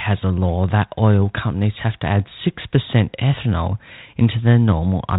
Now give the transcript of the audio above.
has a law that oil companies have to add 6% ethanol into their normal